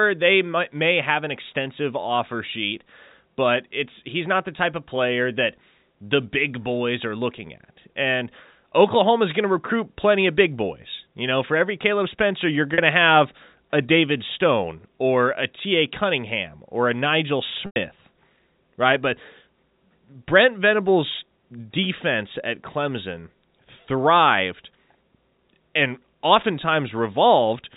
they might, may have an extensive offer sheet, but it's he's not the type of player that the big boys are looking at. And Oklahoma's going to recruit plenty of big boys. You know, for every Caleb Spencer, you're going to have a David Stone or a T.A. Cunningham or a Nigel Smith, right? But Brent Venables defense at Clemson thrived and oftentimes revolved